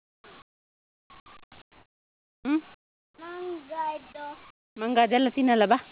ಮಂಗ ಅದೆಲ್ಲ ತಿನ್ನಲ್ಲ ಬಾ